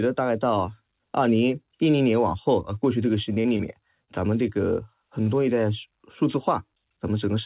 着大概到二零一零年往后，过去这个十年里面，咱们这个很多也在数字化，咱们整个社